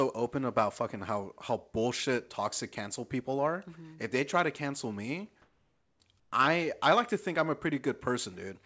open about fucking how how bullshit toxic cancel people are, mm-hmm. if they try to cancel me, I I like to think I'm a pretty good person, dude.